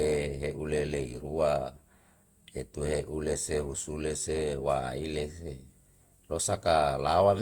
he'u le leirua etue ule se husule se wa'a hile se losaka lawa